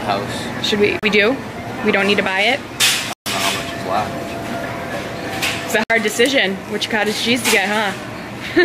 House. Should we, we do? We don't need to buy it? I don't know how much is left. It's a hard decision which cottage cheese to get, huh?